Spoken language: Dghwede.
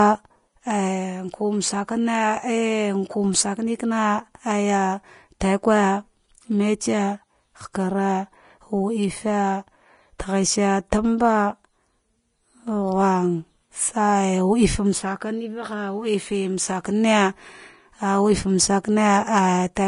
alinkuwmaska, na, ah nkwumaskane aja aja titgue, metse, hakare, fide, nkuwe, tighish tamba ghhmga, wadifm askare, wadifimasakane, ah, wadifi masakare